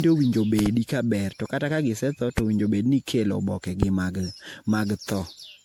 owinjo obedi kaber to kata ka gisetho towinjo obed ni ikelo oboke gi mag tho